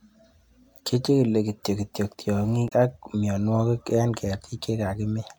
Kichikili kityok kityok tiongik ak mionwokik en ketik chegimine